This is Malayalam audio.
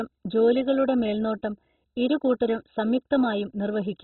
ജോലികളുടെ മേൽനോട്ടം ഇരു കൂട്ടരും സംയുക്തമായും നിർവഹിക്കും